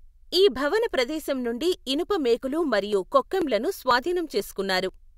ఈ భవన ప్రదేశం నుండి ఇనుప మేకులు మరియు కొక్కెంలను స్వాధీనం చేసుకున్నారు.